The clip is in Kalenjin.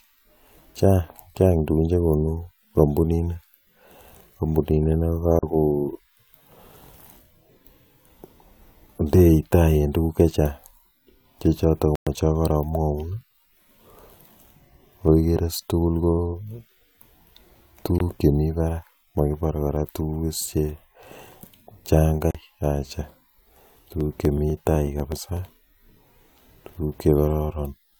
ko tugun chekararan